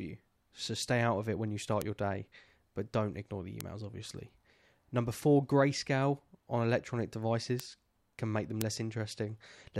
you. So stay out of it when you start your day, but don't ignore the emails, obviously. Number four, grayscale on electronic devices can make them less interesting,